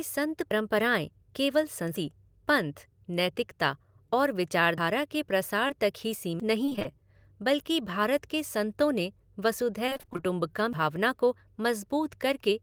संत परंपराए केवल संस्कृति, पंथ, नैतिकता और विचारधारा के प्रसार तक ही सीमित नहीं हैं बल्कि भारत के संतों ने वसुधैव कुटुम्बकम भावना को मजबूत करके